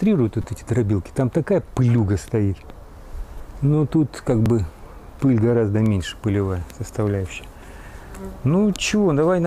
вот эти дробилки, там такая пылюга стоит. Но ну, тут как бы пыль гораздо меньше, пылевая составляющая. Ну чего, давай,